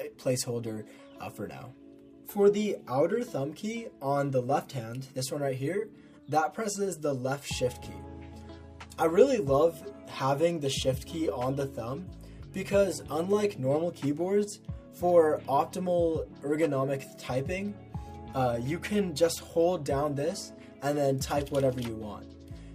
placeholder uh, for now. For the outer thumb key on the left hand, this one right here, that presses the left shift key. I really love having the shift key on the thumb because unlike normal keyboards, for optimal ergonomic typing, uh, you can just hold down this and then type whatever you want.